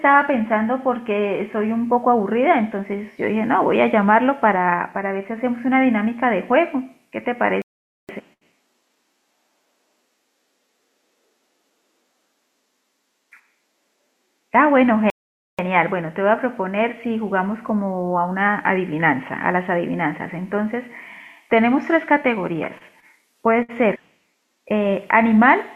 estaba pensando porque soy un poco aburrida, entonces yo dije, no, voy a llamarlo para, para ver si hacemos una dinámica de juego. ¿Qué te parece? Ah, bueno, genial. Bueno, te voy a proponer si jugamos como a una adivinanza, a las adivinanzas. Entonces, tenemos tres categorías. Puede ser eh, animal,